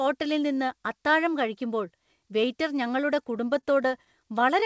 ഹോട്ടലില്‍ നിന്ന് അത്താഴം കഴിക്കുമ്പോൾ വെയിറ്റർ ഞങ്ങളുടെ കുടുംബത്തോട് വളരെ